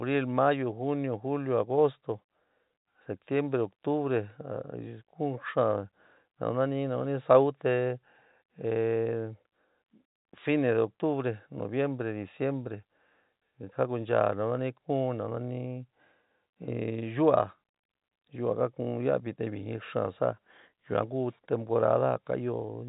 abril mayo junio julio agosto septiembre octubre kuún xaán nanani sa'u te fines de octubre noviembre diciembre ja kunchaá nanani kuún nanani yu'á yua'a ka kuún yaá te vɨjin xaán saá yuan ku temporada ka ɨo